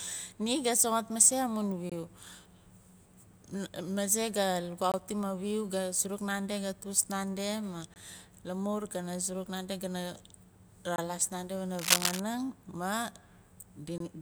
Ni gai soxot mase amun wiu mase ga lukautim a wiu ga suruk nandi ga tus nandi maah lamur ga suruk nandi gana ralaas nandi pana vangaring mah